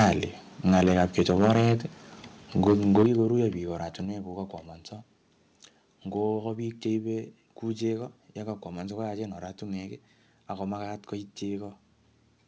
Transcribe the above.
ng'alekap kechop oret, ngo-ngokikoruio biik oratunwek kokakwomanso, Ngo ka biik cheibe kuu chego yekakwamanso sikoyachen oratunwek, ako magat koit chego